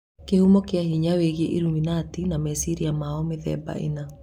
Kĩhumo kia hinya wĩgie illuminati na meciria mao mĩthemba ĩna